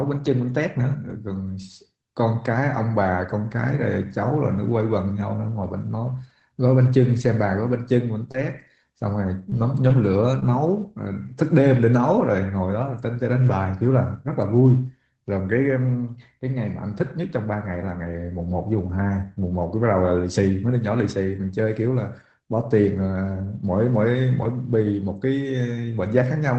bánh chưng bánh tét nữa còn con cái ông bà con cái rồi cháu rồi nó quây quần nhau nó ngồi bên nó gói bánh chưng xem bà gói bánh chưng bánh tét xong rồi nhóm, nhóm lửa nấu rồi thức đêm để nấu rồi ngồi đó tính cho đánh bài kiểu là rất là vui rồi cái um, cái ngày mà anh thích nhất trong ba ngày là ngày mùng một với mùng 2 mùng một cái bắt đầu là lì xì mấy đứa nhỏ lì xì mình chơi kiểu là bỏ tiền ờ, mỗi mỗi mỗi bì một cái mệnh giá khác nhau